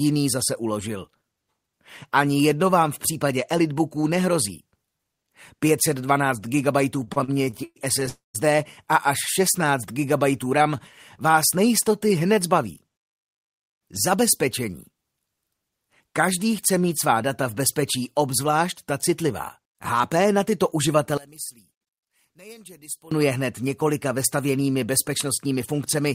jiný zase uložil. Ani jedno vám v případě Elitebooků nehrozí. 512 GB paměti SSD a až 16 GB RAM vás nejistoty hned zbaví. Zabezpečení. Každý chce mít svá data v bezpečí, obzvlášť ta citlivá. HP na tyto uživatele myslí. Nejenže disponuje hned několika vestavěnými bezpečnostními funkcemi,